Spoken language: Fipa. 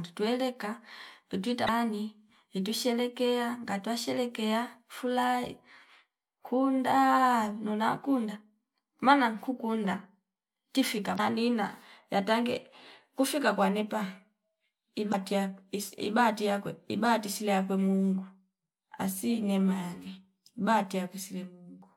tueleka utwita majilani itwi sherekea ngatwa sherekea fulahi kuunda vino na kunda maana nankukunda tifika ya nina yatange kufika kwa nepa ibatiya isi ibahati yakwe ibati silie yakwe Mungu asii nema yane ibati yakwe sile Mungu